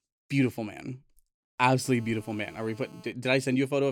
beautiful man, absolutely beautiful man. Are we put? Did, did I send you a photo of